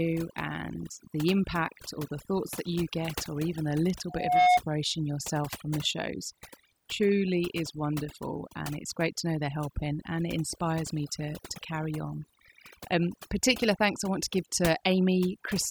you and the impact or the thoughts that you get, or even a little bit of inspiration yourself from the shows, truly is wonderful and it's great to know they're helping and it inspires me to to carry on um, particular thanks I want to give to Amy, Kristen,